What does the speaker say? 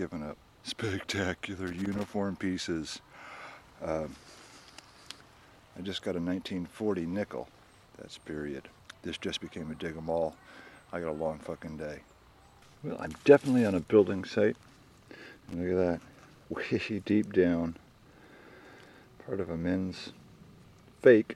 given up spectacular uniform pieces uh, I just got a 1940 nickel. That's period. This just became a dig dig 'em all. I got a long fucking day. Well, I'm definitely on a building site. And look at that. Way deep down. Part of a men's fake